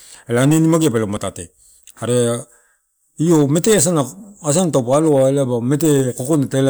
elaikan pataalo ua miti no nudols oo saiiameala pa irusaea, lago suruuna pa aba pa ogea pa ana. Parataim rais pa praena muatae, rais kaasu pa aru paraena elai aniani magea pelo matate. Aree io mete asana, asana taupa aloa elaba mete coconut